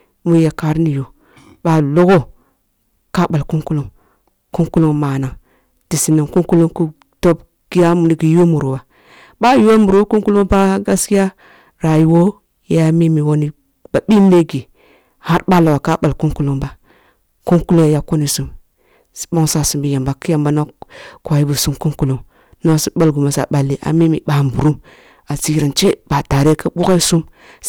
mu ya karini yoh bwa a logho ka balk un kullung kun kullung manang di si ning kun kullung ki bob yaieu giyyu muru ba boh a yoh muru who kun kullung ba haskiya rayiwa ya mimi wani gi bibne gi har boh a logoh ka balk un kullung ba kun kullung ya yagh kunisum su bongsasim bbi yamba ki amba noni koyi bisum kun kullung nono bal gimi su bali a mimi bamburum asirance ba tare ke woghesum